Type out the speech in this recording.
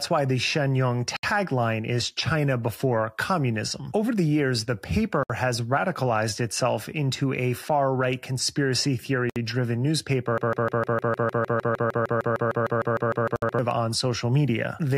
why the Shen Yun tagline is China before communism. Over the years, the paper has radicalized itself into a far right conspiracy theory driven newspaper on on social media.